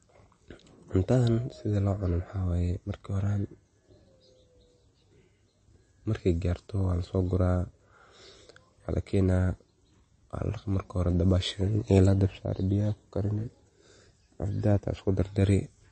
Cuntadan sida loo cuno maxaa waye marki horan, marki gaarto waa lasoo guraa waa lakenaa waa ladhaqa marki hore dab aa shidani egi la dab saaro biyaha kukarini cuntadad isku dardari,